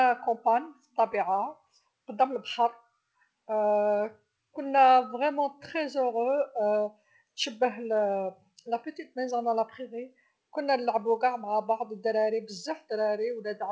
الطبيعه قدام البحر كنا فرحانين بزاف، تشبه الدار الصغيره في المرج، كنا نلعبو قاع مع بعض و دراري بزاف دراري، ولاد